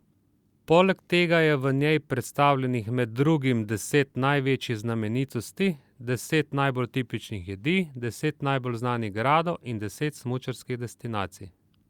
Poleg tega je v njej predstavljenih med drugim deset največjih znamenitosti, deset najbolj tipičnih jedi, deset najbolj znanih gradov in deset smučarskih destinacij.